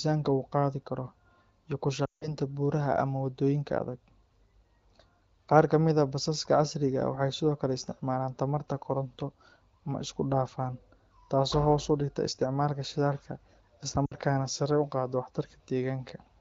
miisaanka uu qaadi karo, iyo ku shaqeynta buuraha ama wadooyinka adag. Qaar ka mid ah basaska casriga ah waxay sidoo kale isticmaalaan tamarta koronto ama isku-dhafan, taasoo hoos u dhigta isticmaalka shidaalka isla markaana sare u qaadda waxtarka deegaanka.